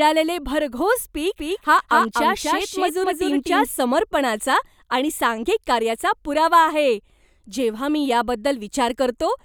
मिळालेले भरघोस पीक हा आमच्या शेतमजूर टीमच्या समर्पणाचा आणि सांघिक कार्याचा पुरावा आहे. जेव्हा मी याबद्दल विचार करतो